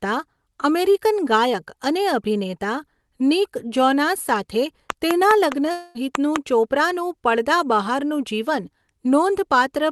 છતાં, અમેરિકન ગાયક અને અભિનેતા નિક જોનાસ સાથે તેના લગ્ન સહિતનું ચોપરાનું પડદા બહારનું જીવન, નોંધપાત્ર